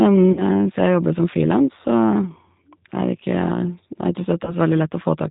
Men sia jeg jobber som freelance, så er det ikke a s er det ikke støtt det så veldig lett å få tak